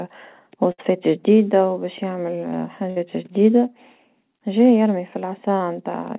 وصفات جديدة وباش يعمل حاجات جديدة، جاي يرمي في العصا نتاع